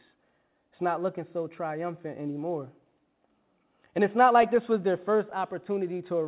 It's not looking so triumphant anymore. And it's not like this was their first opportunity to